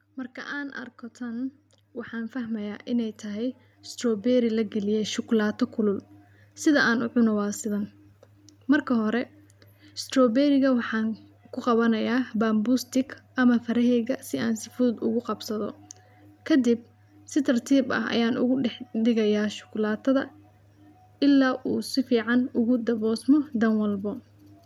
Marka aan arkatan, waxaan fahmayaa inay tahay strawberry la geliyay shuklaata kulul sida aan u cunawaadsigan. Marka hore, strawberry-ga waxaan ku qabanayaa bamboo stick ama faraheega si aan sifud ugu qabsado. Ka dib, si tartiib ah ayaan ugu dhigaya shuklaatada illaa uu sifiican ugu daboosmo danwalbo.